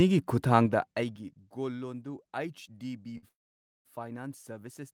ꯈꯨꯠꯊꯥꯡꯗ ꯑꯩꯒꯤ ꯒꯣꯜ ꯂꯣꯟꯗꯨ ꯑꯩꯆ ꯗꯤ ꯕꯤ ꯐꯥꯏꯅꯥꯟꯁ ꯁꯔꯕꯤꯁꯦꯁꯇ